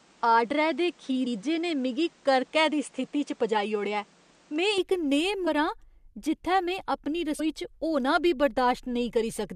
आर्डरै दे खीरी नतीजे ने मिगी करकै दी स्थिति च पजाई ओड़ेआ ऐ। में इक नेहे पर आं जित्थै में अपनी रसोई च होना बी बर्दाश्त नेईं करी सकदा।